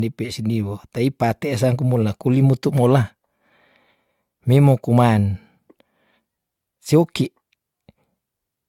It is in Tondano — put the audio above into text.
dei pe sindiwo tei pate sangkumulakulimutu mola mei mo kuman seoki